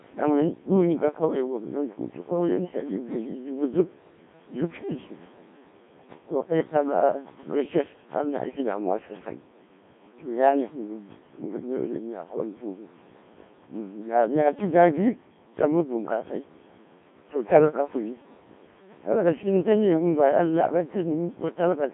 daŋni du:n a kauye wopm du:n tə wultu kauyen cha ɗi:b gyeri dubu dzub, dzub tliti toh ai kaga gərshes a nayi tə damuwa sosai toh yani gən tu gəryo daŋ mya kon tu da mya tu gya gi daŋ mə bunkasai toh talaka fuɗi talaka chinə tə ni uhn bayn la: kitn toh talaka